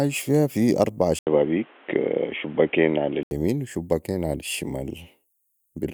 عايش فيها في اربعه شبابيك شباكين علي اليمن وشباكين علي الشمال بي